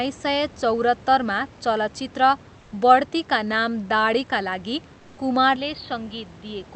सय चौरत्तरमा चलचित्र बढ्ती का नाम दाडीका लागि कुमारले सङ्गीत दिएको